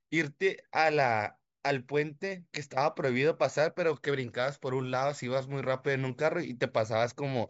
irte a la, al puente que estaba prohibido pasar, pero que brincabas por un lado si ibas muy rápido en un carro y te pasabas como